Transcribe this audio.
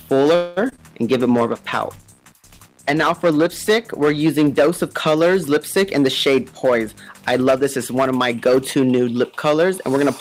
fuller and give it more of a pout. And now for lipstick, we're using Dose of Colors lipstick in the shade Poise. I love this, it's one of my go-to nude lip colors and we're gonna